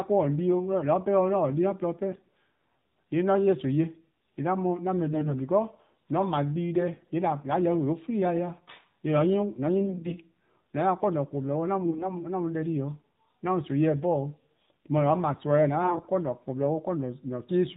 or-: :on 'ye di :on 'ye dih 'pehn 'o, :mor 'on ta-or di :yee' 'an :porluh 'pehn-dih. :yee' :mor 'on 'ye nimi-eh :yee' 'an mu-eh deh no because, :mor :on 'ble dii-deh :yee' an yau-a free ya-dih. Jorwor: :mor :on 'yhi 'on dih 'de :on 'ye :ao' an-a' :koo: :borlor :wor :dhe dih 'o :yee' 'an mu deh di 'o, 'an mu nimi-eh dih 'bhorn 'o. Jorwor: :mor :on 'ble nimi-eh 'de :on 'ye-a 'o an-a' :koo: :borlor :wor :dhe-dih 'o, an chikensu-a